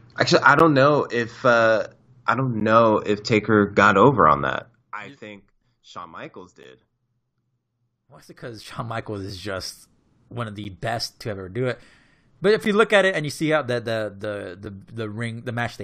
Actually, I don't know if uh, I don't know if Taker got over on that. I you, think Shawn Michaels did. What's it because Shawn Michaels is just one of the best to ever do it. But if you look at it and you see how that the the the the ring the match they